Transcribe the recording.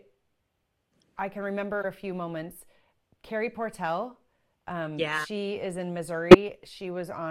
i can remember a few moments carrie portell um, yeah. she is in missouri she was on